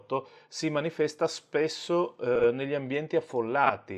si manifesta spesso eh, negli ambienti affollati,